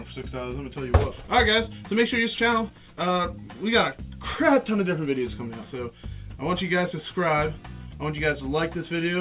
for six dollars. I'm gonna tell you what. All right, guys. So make sure you subscribe channel. Uh, we got a crap ton of different videos coming out. So. I want you guys to subscribe. I want you guys to like this video.